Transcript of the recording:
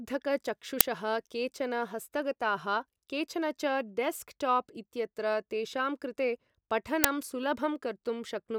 आवर्धकचक्षुषः, केचन हस्तगताः, केचन च डेस्कटॉप् इत्यत्र, तेषां कृते पठनं सुलभं कर्तुं